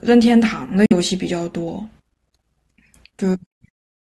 任天堂的游戏比较多。就